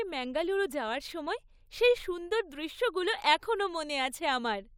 ম্যাঙ্গালুরু যাওয়ার সময় সেই সুন্দর দৃশ্যগুলো এখনও মনে আছে আমার।